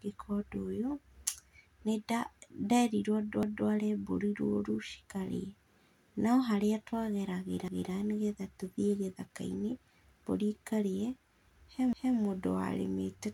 ngĩka ũndũ ũyũ nĩderirwo dware mbũri rorũ cikarĩe no harĩa twageragĩra nĩ getha tũthĩe gĩthaka inĩ mbũri ikarĩe, he mũndũ warĩmĩte